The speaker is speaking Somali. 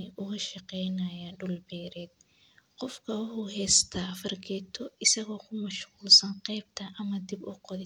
u shaqeynayo beerta. Wuxuu haystaa fargeeto kuna mashquulsan dhib u